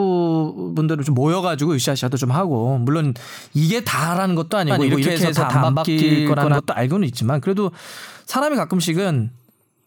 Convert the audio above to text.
축구 분들을 좀 모여가지고 으쌰으쌰도 좀 하고 물론 이게 다라는 것도 아니고 이렇게 해서 다 안 바뀔 거라는 것도 알고는 있지만 그래도 사람이 가끔씩은